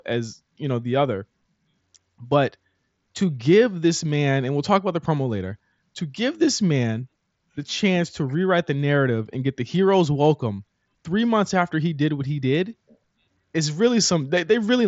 as you know the other but to give this man and we'll talk about the promo later to give this man the chance to rewrite the narrative and get the hero's welcome three months after he did what he did is really some they, they really